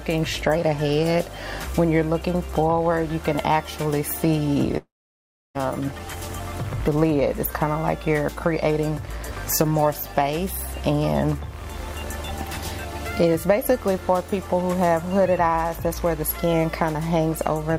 looking straight ahead, when you're looking forward, you can actually see um, the lid. It's kind of like you're creating some more space and it's basically for people who have hooded eyes. That's where the skin kind of hangs over